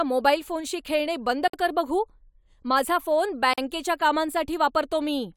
Mobile फोनशी खेळणे बंद कर बघू. माझा फोन बँकेच्या कामांसाठी वापरतो मी.